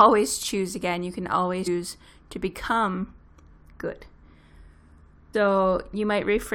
always choose again. You can always choose to become good. So you might reframe